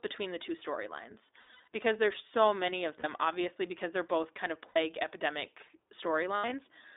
between the two storylines because there's so many of them obviously because they're both kind of plague epidemic storylines